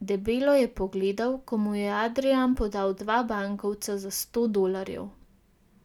Debelo je pogledal, ko mu je Adrijan podal dva bankovca za sto dolarjev.